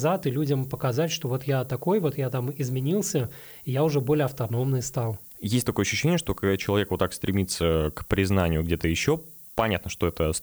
назад и людям показать, что вот я такой, вот я там изменился, и я уже более автономный стал. Есть такое ощущение, что когда человек вот так стремится к признанию где-то еще, понятно, что это